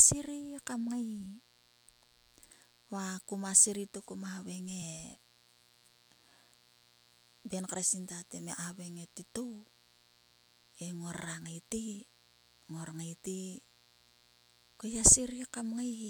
ngai he. Va kuma sirei te kuma havaing ben kre sinta te miak havaing e titou he ngora ngai te ngor ngai te ko ngai gia sirei kam ngai he.